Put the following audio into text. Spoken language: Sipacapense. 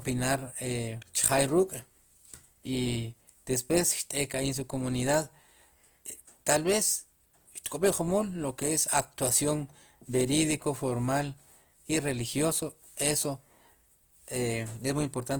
opinar chjay ruuk' y despues xt'ek ahi' en su komunidad talvez xtk'ob'ik jumuul lo ke es actuación verídico formal y religioso eso es muy importante